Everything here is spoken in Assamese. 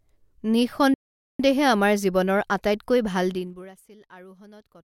নিঃসন্দেহে আমাৰ জীৱনৰ আটাইতকৈ ভাল দিনবোৰ আছিল আৰোহণত